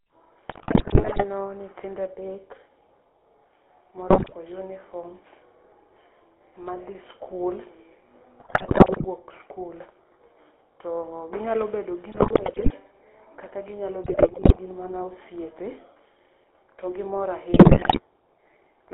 Anenno nyithindo adek morwako uniform ma dhi skul kata wuok skul ,to gi nyalo bedo gin owede to ginyalo bedo ni gin mana osiepe to gi mor ahinya.